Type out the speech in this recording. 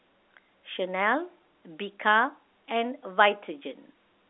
Chanel Bika and Vitagen